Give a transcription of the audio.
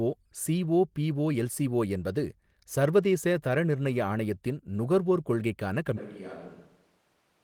சிஓபிஓஎல்சிஓ என்பது சர்வதேச தர நிர்ணய ஆணையத்தின் நுகர்வோர் கொள்கைக்கான கமிட்டியாகும்.